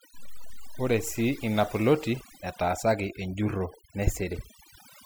Ore sii ina ploti naa etaasaki enjurro nesiri.